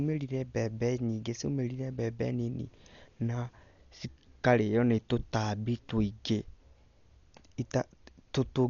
citiaumĩrire mbembe nyingĩ tondũ cikarĩo nĩ tũtambi tũingĩ, tũngĩ